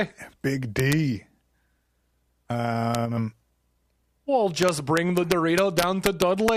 D, Big D. Um, we'll just bring the Dorito down to Dudley.